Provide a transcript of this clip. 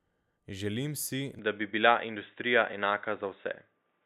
Želim si, da bi bila industrija enaka za vse.